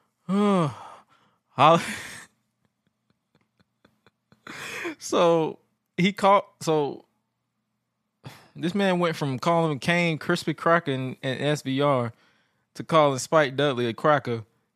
Oh, so he called. So this man went from calling Kane crispy cracker and, SvR to calling Spike Dudley a cracker